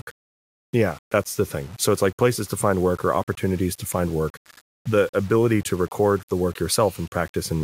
Yeah, that's the thing. So it's like places to find work or opportunities to find work the ability to record the work yourself and practice and,